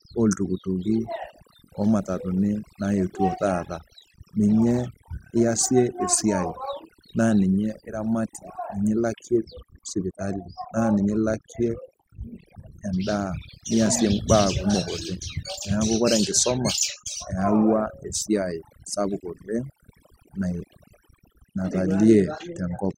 oltukituki o matatuni naetio taata, ninye iasie esiai, naa ninye iramatie ninye ilakie sipitali naa ninye ilakie endaa niasie embaa kumok oleng, neaku kor enkisoma eawua esiai sapuk oleng natalie te nkop